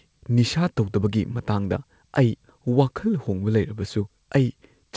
ꯅꯤꯁꯥ ꯇꯧꯗꯕꯒꯤ ꯃꯇꯥꯡꯗ ꯑꯩ ꯋꯥꯈꯜ ꯍꯣꯡꯕ ꯂꯩꯔꯕꯁꯨ ꯑꯩ